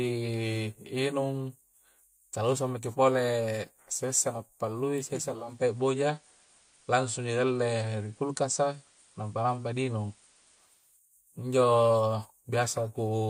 di nginung tausah maki pole sessa na pallui' sessa lampae boja langsung ji ningalle ri kulkasa nampa lampa di nginung injo biasa ku